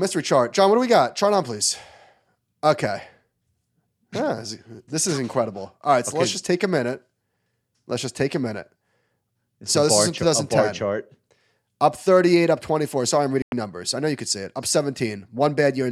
mystery chart. John, what do we got? Chart on, please. Okay. Yeah, this is incredible. All right, so okay. let's just take a minute. Let's just take a minute. It's so a this is in 2010. chart. Up 38, up 24. Sorry, I'm reading numbers. I know you could say it. Up 17. One bad year in